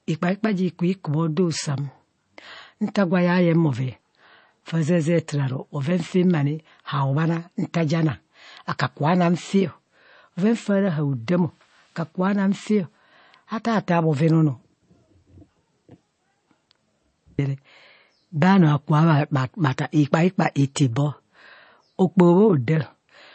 Ikpaikpa ji ku khodusam, nta gwo ayaye bhoven fa zazang ataa aro, bhoven faama ni haobhana nta ja nang akaku bho anang fạạ bhover faa ra haodam ọ bhoven faa haoda mo ataa taa bhoven onoo ikpikpa itibho, okpoho bho daa,